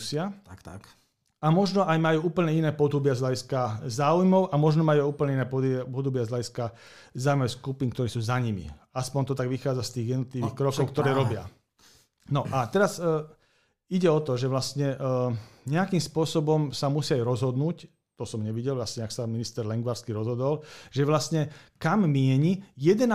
nemusia. Tak, tak. A možno aj majú úplne iné podobia z hľadiska záujmov a možno majú úplne iné podobia z hľadiska záujmov skupín, ktorí sú za nimi. Aspoň to tak vychádza z tých jednotlivých no, krokov, ktoré robia. No a teraz e, ide o to, že vlastne e, nejakým spôsobom sa musia aj rozhodnúť, to som nevidel, vlastne ak sa minister Lengvarsky rozhodol, že vlastne kam mieni 1,5